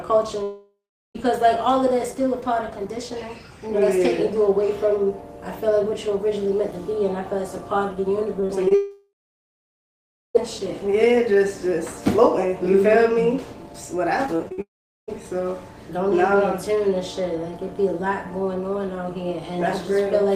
culture and because like all of that's still a part of conditioning. You know, yeah. that's taking you away from I feel like what you originally meant to be, and I feel like it's a part of the universe. Like and shit. Yeah, just just floating. You mm-hmm. feel me? Just whatever. You So don't even be in tune and shit. Like it be a lot going on out here, and That's I just real. feel like